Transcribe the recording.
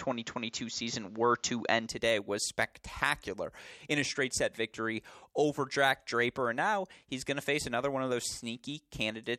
2022 season were to end today was spectacular in a straight set victory over Jack Draper. And now he's going to face another one of those sneaky candidates